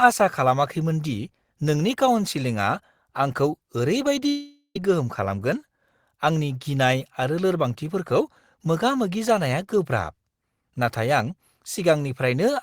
आसा खालामाखैमोन दि नोंनि काउनसिलिंआ आंखौ ओरैबायदि गोहोम खालामगोन। आंनि गिनाय आरो लोरबांथिफोरखौ मोगा-मोगि जानाया गोब्राब, नाथाय आं सिगांनिफ्राइनो